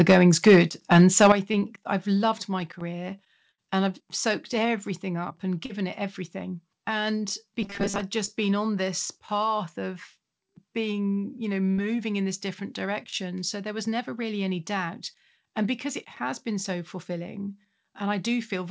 going's good, and so I think I've loved my career, and I've soaked everything up and given it everything. And because I'd just been on this path of being, you know, moving in this different direction, so there was never really any doubt. And because it has been so fulfilling, and I do feel